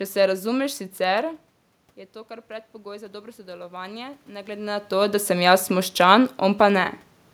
Če se razumeš sicer, je to kar predpogoj za dobro sodelovanje, ne glede na to, da sem jaz Moščan, on pa ne.